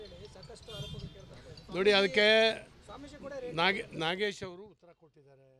ನೋಡಿ ಅದಕ್ಕೆ ನಾಗೆ ನಾಗೇಶ್ ಅವರು ಉತ್ತರ ಕೊಟ್ಟಿದ್ದಾರೆ